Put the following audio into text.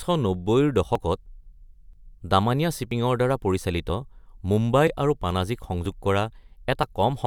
১৯৯০-ৰ দশকত ডামানিয়া শ্বিপিং-ৰ দ্বাৰা পৰিচালিত মুম্বাই আৰু পানাজীক সংযোগ কৰা এটা কম